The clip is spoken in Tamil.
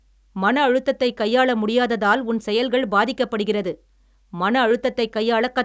மன அழுத்தத்தை கையாள முடியாததால் உன் செயல்கள் பாதிக்கப் படுகிறது. மன அழுத்தத்தைக் கையாளக்